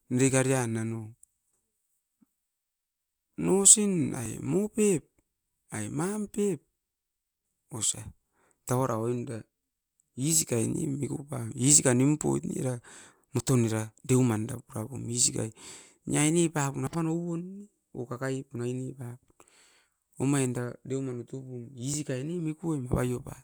nerivarian, nosin, mam pep, osa tau ara. Isikai nee miku pauom, isika nim poit ne, nia aine papun apan ouon ne era isikat. Omain era miku pum isikai ne mikuoim, nia kakaipum apan